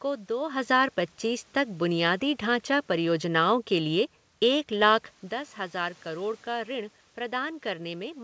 को दो हज़ार पच्चीस तक बुनियादी ढांचा परियोजनाओं के लिए एक लाख दस हज़ार करोड़ का ऋण प्रदान करने में